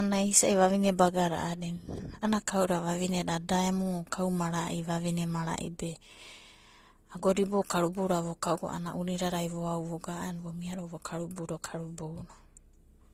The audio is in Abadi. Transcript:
isa'i vavaine bagada a'adina a'ana kauda vavineda da emu kau mara'i vavaine mara'i be agoda iboudadai karubou vokau a'ana unidadai voau voga a'aen vakarubou da karuboudo.